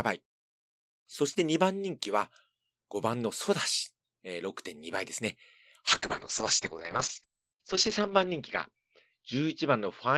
倍。そして2番人気は、5番のソダシ、えー、6.2倍ですね。白馬のソダシでございます。そして3番人気が、11番のファ